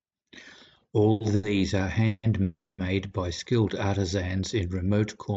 All these are handmade by skilled artisans in remote corners